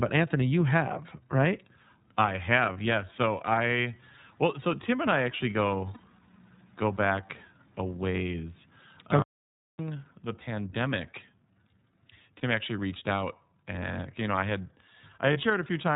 but Anthony, you have, right? I have, yes. So I, well, so Tim and I actually go go back a ways. Um, During the pandemic, Tim actually reached out, and you know, I had I had shared a few